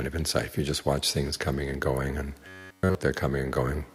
of insight. If you just watch things coming and going and note they're coming and going,